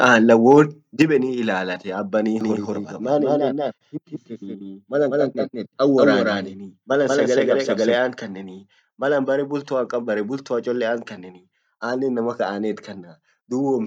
ee lawwon dib edeni ilaliti abbanii horri kaba maan ennan malan kaned, malan sagale kab sagele ant kannenii, malan bare bultoa hinkabn bare bultoa cchole ant kanneni anen inamakan anen it kanna dub